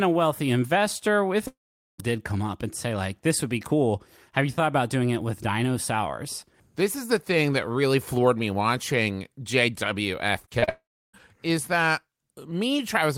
a wealthy investor with did come up and say, like, this would be cool. Have you thought about doing it with dinosaurs? This is the thing that really floored me watching JWFK is that me, Travis